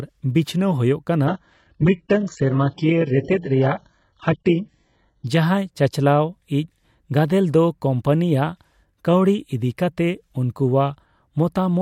ᱵᱤᱪᱷᱱᱟᱹᱣ ᱦᱳᱭᱳᱜ ᱠᱟᱱᱟ ᱢᱤᱫᱴᱟᱝ ᱥᱮᱨᱢᱟᱠᱤᱭᱟᱹ ᱨᱮᱛᱮᱫ ᱨᱮᱭᱟᱜ ᱦᱟᱹᱴᱤᱧ ᱡᱟᱸᱦᱟᱭ ᱪᱟᱪᱟᱞᱟᱣ ᱤᱪ ᱜᱟᱫᱮᱞ ᱫᱚ ᱠᱳᱢᱯᱟᱱᱤ ᱟᱜ ᱠᱟᱣᱰᱤ ᱤᱫᱤ ᱠᱟᱛᱮ ᱩᱱᱠᱩᱣᱟᱜ ᱢᱚᱛᱟᱢᱚᱛ